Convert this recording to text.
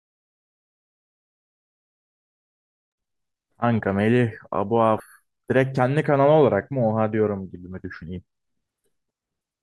Kanka Melih, Abu Af. Direkt kendi kanalı olarak mı oha diyorum gibi mi düşüneyim?